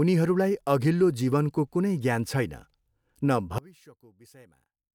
उनीहरूलाई अघिल्लाे जीवनकाे कुनै ज्ञान छैन, न भविष्यकाे विषयमा